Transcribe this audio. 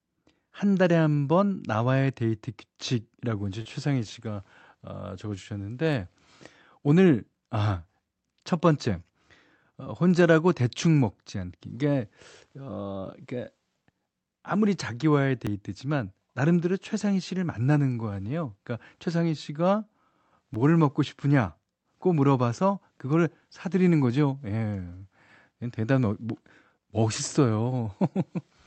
한 달에 한 번 나와의 데이트 규칙이라고 이제 최상희 씨가 어, 적어주셨는데 오늘 아, 첫 번째 어, 혼자라고 대충 먹지 않기. 그러니까, 어, 그러니까 아무리 자기와의 데이트지만 나름대로 최상희 씨를 만나는 거 아니에요. 그러니까 최상희 씨가 뭘 먹고 싶으냐 꼭 물어봐서 그거를 사드리는 거죠. 예. 대단, 어, 뭐, 멋있어요.